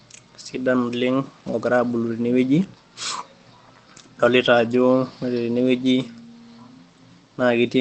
sidan oleng, oogira abulu tene wueji, idolta Ajo ore tene wueji na ketii